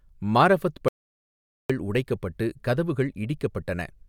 மாரஃபத் உடைக்கப்பட்டு கதவுகள் இடிக்கப்பட்டன.